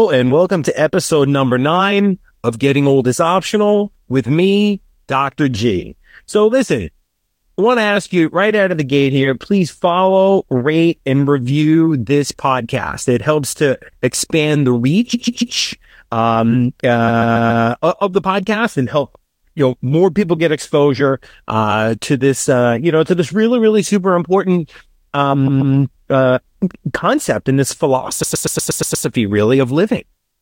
and welcome to episode number nine of Getting Old is Optional with me, Dr. G. So, listen, I want to ask you right out of the gate here please follow, rate, and review this podcast. It helps to expand the reach um, uh, of the podcast and help. You know, more people get exposure uh, to this, uh, you know, to this really, really super important um, uh, concept and this philosophy, really, of living